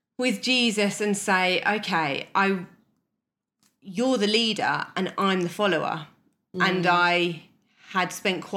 with Jesus and say, okay, I you're the leader and I'm the follower. Mm. And I had spent